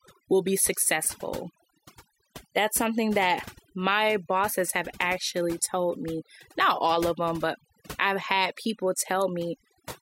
will be successful. That's something that my bosses have actually told me, not all of them, but I've had people tell me